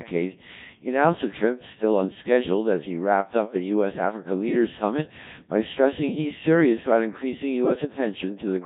decade. He announced the trip, still unscheduled, as he wrapped up a U.S. Africa Leaders Summit by stressing he's serious about increasing U.S. attention to the